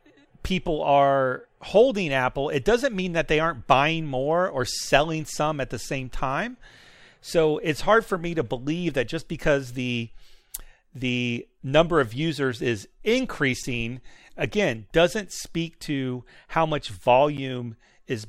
people are holding Apple, it doesn't mean that they aren't buying more or selling some at the same time. So it's hard for me to believe that just because the the number of users is increasing, again, doesn't speak to how much volume is